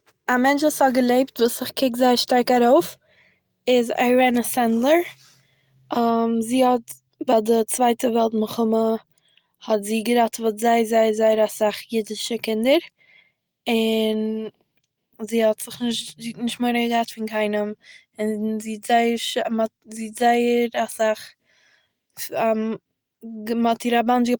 א מענטש וואס איך קוק שטארק ארויף איז, איירענע סענדלער, זי האט ביי די צווייטע וועלט מלחמה האט זי געראטעוועט זייער זייער אסאך יידישע קינדער, און זי האט זיך נישט- זי האט נישט מורא געהאט פון קיינעם, און זי האט זייער ש- זי האט זייער אסאך מ'האט איר א באנטש